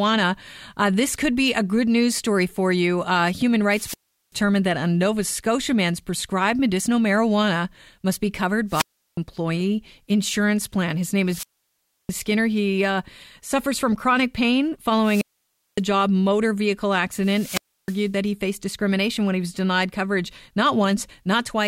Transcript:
marijuana, uh, this could be a good news story for you. Uh, Human determined that a Nova Scotia man's prescribed medicinal marijuana must be covered employee insurance plan. His name Skinner. He uh, suffers from chronic pain following job motor vehicle accident that he faced discrimination when he he was denied coverage not once, not twice,